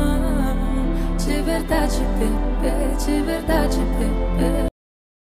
bebê, de verdade, bebê.